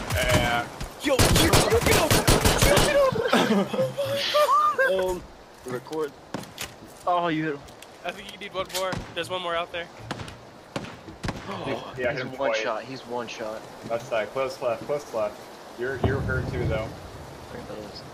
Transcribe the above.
Uh, Yo, you, you get over. You get over. um, record. Oh, you. I think you need one more. There's one more out there. Oh, yeah, he's one twice. shot. He's one shot. Left side, uh, close left, close left. You're you're hurt too though. Is